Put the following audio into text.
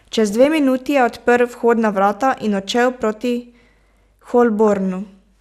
Čez dve minuti je odprl vhodna vrata in odšel proti Holbornu.